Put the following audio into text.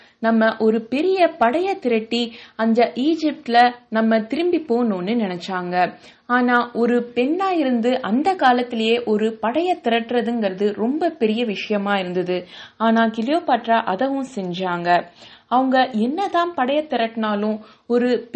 நம்ம ஒரு பெரிய படைய திரட்டி அந்த ஈஜிப்ட்ல நம்ம திரும்பி போகணும்னு நினைச்சாங்க ஆனா ஒரு பெண்ணா இருந்து அந்த காலத்திலேயே ஒரு படைய திரட்டுறதுங்கிறது ரொம்ப பெரிய விஷயமா இருந்தது ஆனா கிளியோபாட்ரா அதவும் செஞ்சாங்க அவங்க என்னதான் படைய திரட்டினாலும் ஒரு